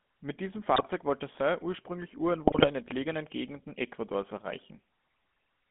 Mit diesem Fahrzeug wollte Saint ursprünglich Ureinwohner in entlegenen Gegenden Ecuadors erreichen.